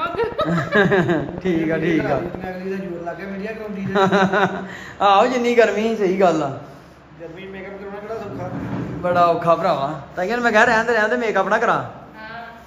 ਉਹ ਠੀਕ ਆ ਠੀਕ ਆ ਅਗਲੀ ਦਾ ਜ਼ੋਰ ਲੱਗ ਗਿਆ ਮੀਡੀਆ ਕਰਾਉਂਦੀ ਆ ਆਓ ਜਿੰਨੀ ਗਰਮੀ ਸਹੀ ਗੱਲ ਆ ਜਦ ਵੀ ਮੇਕਅਪ ਕਰਾਉਣਾ ਕਿਹੜਾ ਸੁੱਖਾ ਬੜਾ ਔਖਾ ਭਰਾਵਾ ਤਾਂ ਯਾਰ ਮੈਂ ਕਹਿ ਰਹਿਣ ਦੇ ਰਹਿਣ ਮੇਕਅਪ ਨਾ ਕਰਾਂ ਹਾਂ